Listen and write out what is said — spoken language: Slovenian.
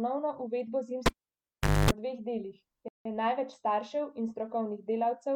ponovno uvedbo zimskih v dveh delih, je največ staršev in strokovnih delavcev,